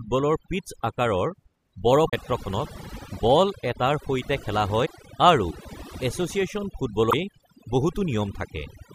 ফুটবলৰ পিটছ্ আকাৰৰ বৰফৰ ক্ষেত্ৰখনত বল এটাৰ সৈতে খেলা হয় আৰু এছ'চিয়েচন ফুটবলৰ দৰেই বহুতো নিয়ম থাকে।